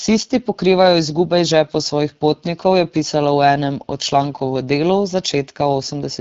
taksisti pokrivajo izgube iz žepov svojih potnikov, je pisalo v enem od člankov v Delu z začetka osemdesetih.